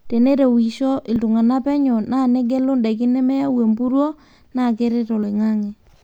tenerewisho iltungana penyo naa negelu ndaiki nemeyau empuruo naa keret olingange